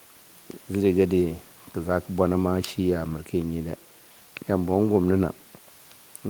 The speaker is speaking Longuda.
zidi gadi ka zaka bwana ma shiya mir ki nyi de. Tambo gumninam, eh